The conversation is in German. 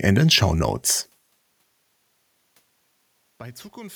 in den Show Notes. Bei Zukunft